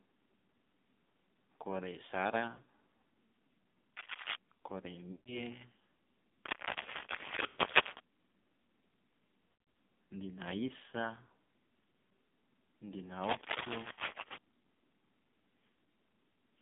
kore sara, kore dina isa, dina oko,